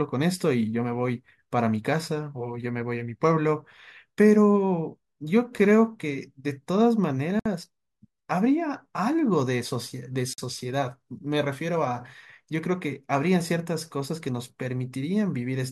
con esto y yo me voy para mi casa o yo me voy a mi pueblo. Pero yo creo que de todas maneras habría algo de, socie- de sociedad. Me refiero a, yo creo que habrían ciertas cosas que nos permitirían vivir esta